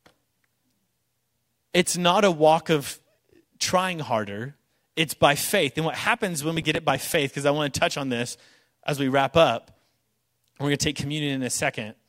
It's not a walk of trying harder, it's by faith. And what happens when we get it by faith, because I want to touch on this as we wrap up, we're going to take communion in a second.